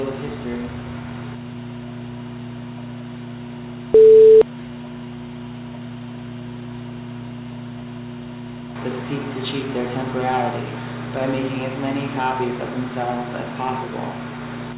of history. But seek to cheat their temporality by making as many copies of themselves as possible.